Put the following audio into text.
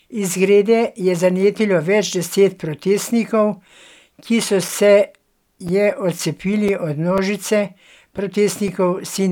Izgrede je zanetilo več deset protestnikov, ki so se je odcepili od množice protestnikov, si